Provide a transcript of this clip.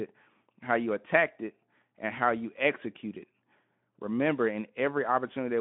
it, how you attacked it, and how you executed. Remember, in every opportunity that